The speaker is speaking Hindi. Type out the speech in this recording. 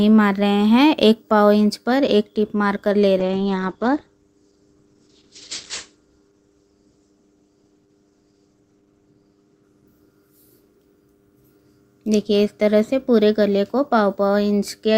मार रहे हैं एक पाव इंच पर एक टिप मार कर ले रहे हैं यहाँ पर देखिए इस तरह से पूरे गले को पाव पाव इंच के